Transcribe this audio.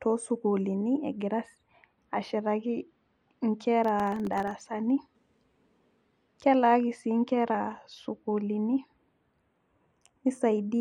to sukuluuni egira ashetaki inkera ndarasani, kelaaki sii inkera sukuulini, neisaidia